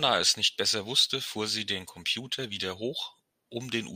Hanna es nicht besser wusste, fuhr sie den Computer wieder hoch, um den